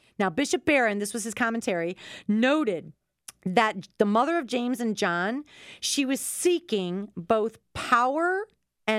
Now, Bishop Barron, this was his commentary, noted that the mother of James and John, she was seeking both power and